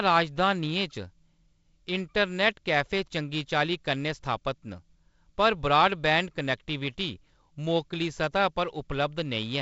राजधानियें च internet cafe चंगी चाल्ली कन्नै स्थापत न, पर ब्राडबैंड कनेक्टिविटी मोकली सतह पर उपलब्ध नेईं